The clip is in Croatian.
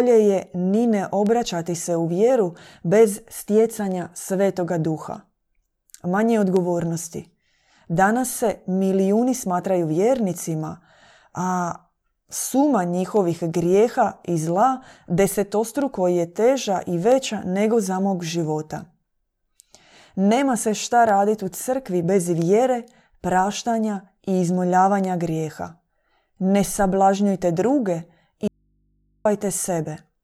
je ni ne obraćati se u vjeru bez stjecanja svetoga duha. Manje odgovornosti. Danas se milijuni smatraju vjernicima, a suma njihovih grijeha i zla desetostruko je teža i veća nego za mog života. Nema se šta raditi u crkvi bez vjere, praštanja i izmoljavanja grijeha. Ne sablažnjujte druge i iskušavajte sebe.